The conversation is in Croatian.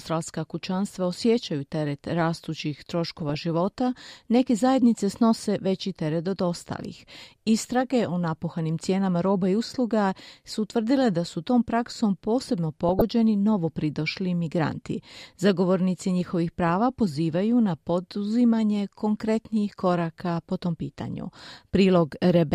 australska kućanstva osjećaju teret rastućih troškova života, neke zajednice snose veći teret od ostalih. Istrage o napuhanim cijenama roba i usluga su utvrdile da su tom praksom posebno pogođeni novopridošli migranti. Zagovornici njihovih prava pozivaju na poduzimanje konkretnijih koraka po tom pitanju. Prilog